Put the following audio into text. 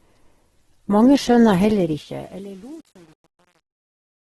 Mange skjønte heller ikke, eller lot som de ikke skjønte, hva jeg sa.